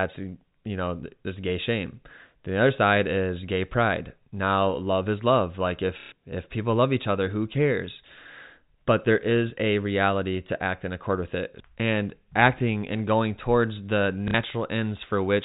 you know this gay shame. The other side is gay pride. Now love is love. Like if if people love each other, who cares? but there is a reality to act in accord with it. And acting and going towards the natural ends for which